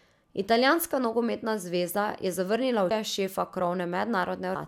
Italijanska nogometna zveza je zavrnila šefa krovne mednarodne organizacije.